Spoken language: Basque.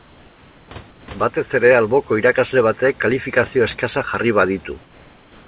Batez ere alboko irakasle batek kalifikazio eskasak jarri baditu.